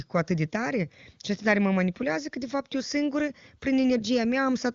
cu atât de tare și atât de tare mă manipulează, că, de fapt, eu singură, prin energia mea, am să